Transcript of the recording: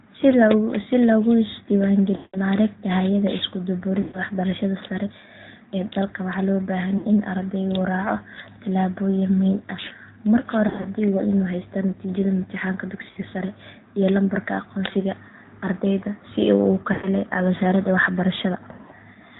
Si lagu isdiiwaangeliyo mareegta hay’adda isku dubbarida waxbarashada sare ee dalka waxaa loo baahan yahay in ardaygu raaco talaabooyin muhiim ah. Marka hore ardaygu waa inuu haystaa natiijada imtixaanka dugsiga sare iyo lambarka aqoonsiga ardayga ee uu ka helay wasaaradda waxbarashada.